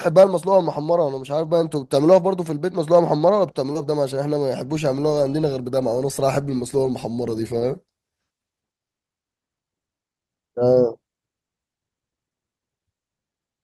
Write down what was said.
بتحبها المسلوقة المحمرة انا مش عارف بقى انتوا بتعملوها برضو في البيت مسلوقة محمرة ولا بتعملوها بدمعة عشان احنا ما يحبوش يعملوها عندنا غير بدمعة وانا الصراحة احب المسلوقة المحمرة دي فاهم اه